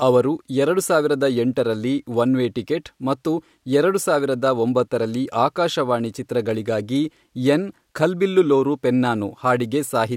ಅವರು, ಎರಡು ಸಾವಿರದ ಎಂಟರಲ್ಲಿ ಒನ್ ವೇ ಟಿಕೆಟ್ ಮತ್ತು ಎರಡು ಸಾವಿರದ ಒಂಬತ್ತರಲ್ಲಿ ಆಕಾಶವಾಣಿ ಚಿತ್ರಗಳಿಗಾಗಿ, ಎನ್ ಖಲ್ಬಿಲ್ಲುಲ್ಲೋರು ಪೆನ್ನಾನು, ಹಾಡಿಗೆ ಸಾಹಿತ್ಯ